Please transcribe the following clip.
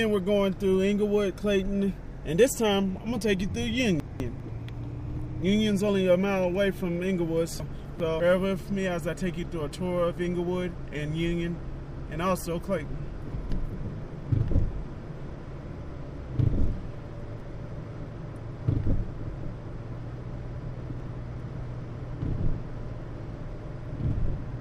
we're going through Englewood, Clayton, and this time I'm gonna take you through Union. Union's only a mile away from Englewood, so bear with me as I take you through a tour of Englewood and Union and also Clayton.